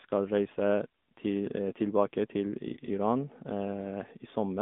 skal reise til tilbake til i Iran i sommer.